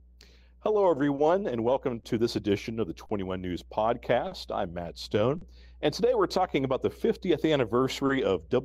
Hello, everyone, and welcome to this edition of the 21 News Podcast. I'm Matt Stone, and today we're talking about the 50th anniversary of